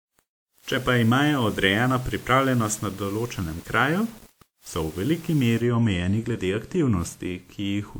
Če pa imajo odrejeno pripravljenost na določenem kraju, so v veliki meri omejeni glede aktivnosti, ki jih